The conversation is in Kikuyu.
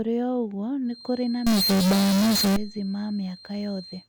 kũrĩ ũguo, nĩkũrĩ na mĩthemba ya mazoezi ma mĩaka yothe